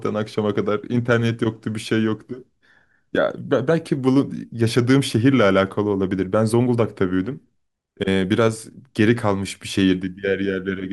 akşama kadar. İnternet yoktu, bir şey yoktu. Ya be- belki bulun yaşadığım şehirle alakalı olabilir. Ben Zonguldak'ta büyüdüm. E, biraz geri kalmış bir şehirdi diğer yerlere